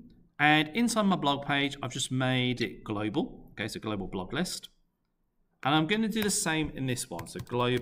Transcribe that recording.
and inside my blog page I've just made it global. Okay, so global blog list. And I'm going to do the same in this one, so global